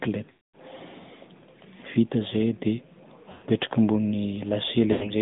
bisikileta. Vita zay dia apetraka ambonin'ny lasely amin'izay